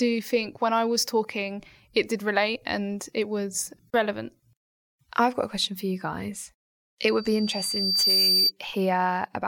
do think when I was talking, it did relate and it was relevant. I've got a question for you guys. It would be interesting to hear